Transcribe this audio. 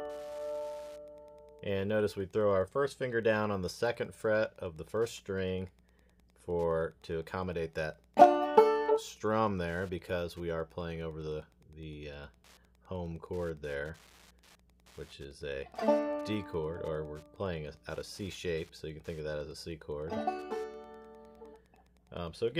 And notice we throw our first finger down on the second fret of the first string for to accommodate that strum there because we are playing over the, the uh, home chord there, which is a D chord, or we're playing out of C shape, so you can think of that as a C chord. Um, so again,